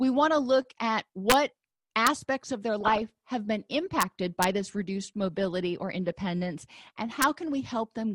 We want to look at what aspects of their life have been impacted by this reduced mobility or independence, and how can we help them